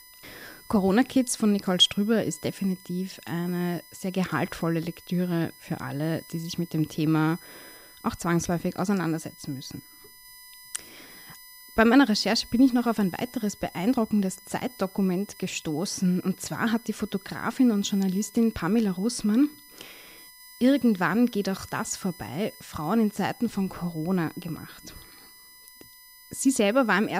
Corona Kids von Nicole Strüber ist definitiv eine sehr gehaltvolle Lektüre für alle, die sich mit dem Thema auch zwangsläufig auseinandersetzen müssen. Bei meiner Recherche bin ich noch auf ein weiteres beeindruckendes Zeitdokument gestoßen. Und zwar hat die Fotografin und Journalistin Pamela Russmann Irgendwann geht auch das vorbei, Frauen in Zeiten von Corona gemacht. Sie selber war im